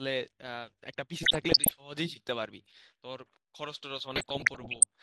আহ, একটা পিসি থাকলে তুই সহজেই শিখতে পারবি তোর খরচ টরচ অনেক কম পড়বো